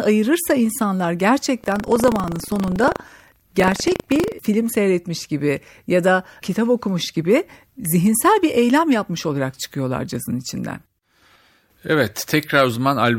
ayırırsa insanlar gerçekten o zamanın sonunda gerçek bir film seyretmiş gibi ya da kitap okumuş gibi zihinsel bir eylem yapmış olarak çıkıyorlar cazın içinden. Evet tekrar uzman albüme